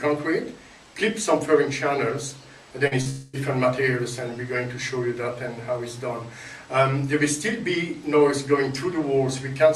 concrete, clip some furring channels, then it's different materials, and we're going to show you that and how it's done. Um, there will still be noise going through the walls. We can't